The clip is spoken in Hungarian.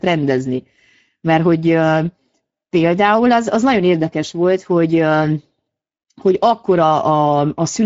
rendezni. Mert hogy uh, például az, az nagyon érdekes volt, hogy uh, hogy akkor a, a, a szüleim